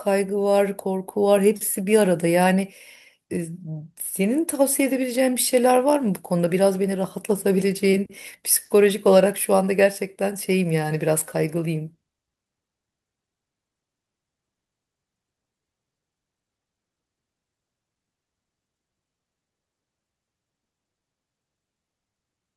kaygı var, korku var. Hepsi bir arada. Yani e, senin tavsiye edebileceğin bir şeyler var mı bu konuda? Biraz beni rahatlatabileceğin psikolojik olarak şu anda gerçekten şeyim yani biraz kaygılıyım.